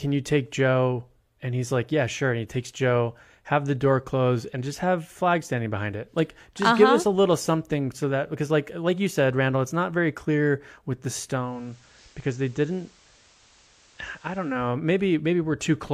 can you take Joe and he's like, yeah, sure. And he takes Joe, have the door closed, and just have Flagg standing behind it. Like, just uh-huh. give us a little something so that because, like, like you said, Randall, it's not very clear with the stone because they didn't. I don't know. Maybe maybe we're too